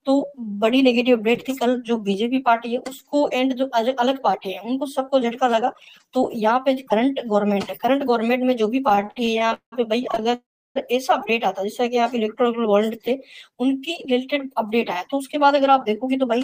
तो बड़ी negative update थी कल जो बीजेपी पार्टी है उसको एंड जो अलग पार्टी है उनको सबको झटका लगा तो यहाँ पे करंट गवर्नमेंट है करंट गवर्नमेंट में जो भी पार्टी है यहाँ पे भाई अगर ऐसा अपडेट आता जैसा कि यहाँ पे इलेक्ट्रोनिकल वर्ल्ड थे उनकी रिलेटेड अपडेट आया तो उसके बाद अगर आप देखोगे तो भाई